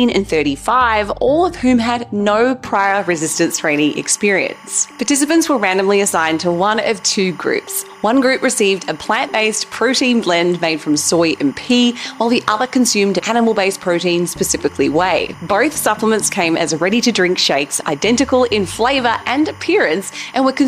and 35, all of whom had no prior resistance training experience. Participants were randomly assigned to one of two groups. One group received a plant based protein blend made from soy and pea, while the other consumed animal based protein, specifically whey. Both supplements came as ready to drink shakes, identical in flavour and appearance, and were